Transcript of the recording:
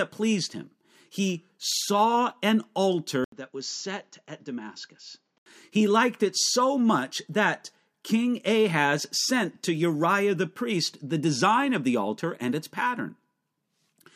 that pleased him he saw an altar that was set at Damascus. He liked it so much that King Ahaz sent to Uriah the priest the design of the altar and its pattern.